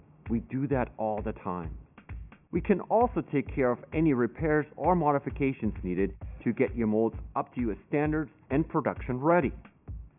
We do that all the time. We can also take care of any repairs or modifications needed to get your molds up to US standards and production ready.